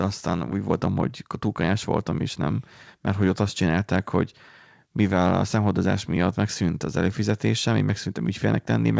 aztán úgy voltam, hogy túlkanyás voltam, is, nem, mert hogy ott azt csinálták, hogy mivel a szemhordozás miatt megszűnt az előfizetésem, én megszűntem ügyfélnek tenni,